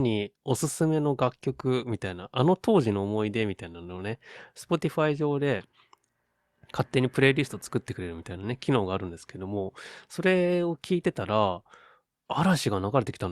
におすすめの楽曲みたいな、あの当時の思い出みたいなのをね、スポティファイ上で勝手にプレイリスト作ってくれるみたいなね、機能があるんですけども、それを聞いてたら、嵐が流れてきたん